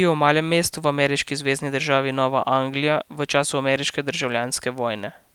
v malem mestu v ameriški zvezni državi Nova Anglija v času ameriške državljanske vojne.